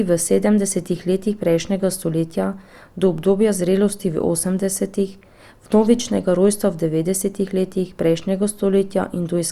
v sedemdesetih letih prejšnjega stoletja, do obdobja zrelosti v osemdesetih, vnovičnega rojstva v devetdesetih letih prejšnjega stoletja in do